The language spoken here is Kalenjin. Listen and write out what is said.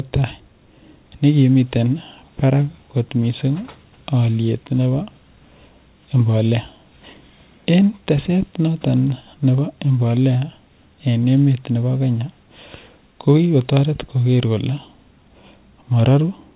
tai nekimitein barak kot mising' oliet nebo mbolea en teset noton nebo mbolea en emet nebo Kenya ko kikotoret koker kole marorun